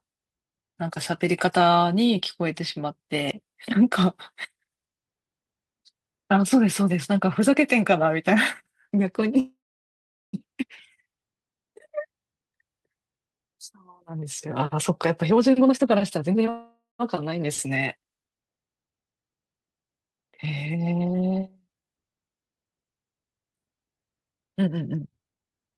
なんか喋り方に聞こえてしまって、なんか、あ、そうです、そうです。なんかふざけてんかな、みたいな。逆に。そうなんですよ。ああ、そっか。やっぱ標準語の人からしたら全然違和感ないんですね。へえ。うんうんうん。